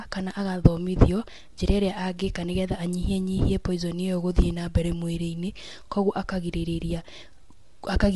kana agathomithio njĩra ĩria angika nĩ getha anyihanyihie poison ĩyo gũthiĩ na mbere mwĩri-inĩ, koguo